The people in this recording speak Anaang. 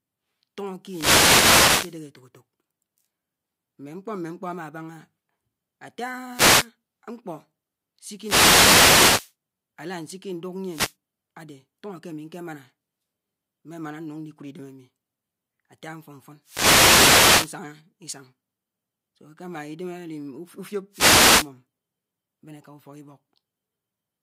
tono kini ami nkedehẽ etoketok. Mme ñkpọ mme nkpo ama bañga, ata ñopo sike inekũde ala nsiki iduu nyun ade fonó ké emi ñke mona. Mmé mana nuñg ñlikud idem ame ata mfon mfon nung nsanga isañg. Akáma ufok idem alimunu eben eka ufọk ibọk